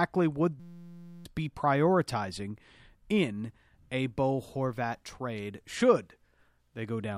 would be prioritizing in a Bo Horvat trade should they go down